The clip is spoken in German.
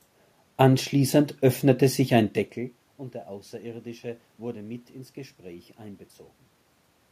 Anschließend öffnete sich ein Deckel, und der Außerirdische wurde mit ins Gespräch einbezogen.